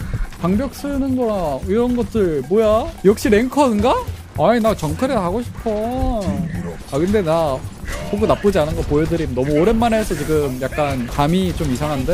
방벽 쓰는 거랑 이런 것들 뭐야? 역시 랭커인가? 아니 나 정크레 하고 싶어 아 근데 나 호구 나쁘지 않은 거 보여드림 너무 오랜만에 해서 지금 약간 감이 좀 이상한데